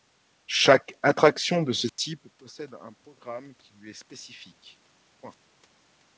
Chaque attraction de ce type possède un programme qui lui est spécifique.